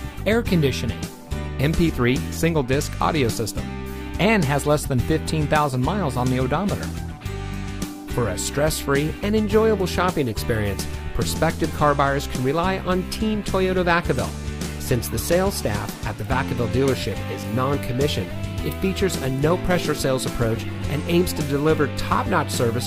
air conditioning, MP3 single disc audio system, and has less than 15,000 miles on the odometer. For a stress-free and enjoyable shopping experience, prospective car buyers can rely on Team Toyota Vacaville. Since the sales staff at the Vacaville dealership is non commissioned, it features a no pressure sales approach and aims to deliver top notch service